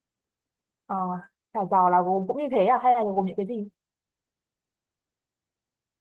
Ờ, chả giò là gồm cũng như thế à hay là gồm những cái gì